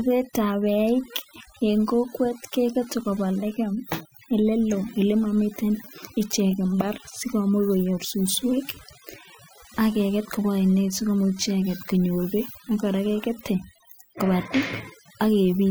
ribetab eiik en kokwet kekere koba lekeem eleloo elemomiten ichek imbar sikomuch konyor suswek ak keket kobaa ainet sikomuch icheket konyor beek ak kora kekete kobaa tip ak kebit